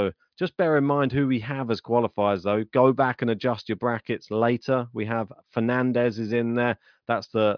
just bear in mind who we have as qualifiers, though. Go back and adjust your brackets later. We have Fernandez is in there. That's the,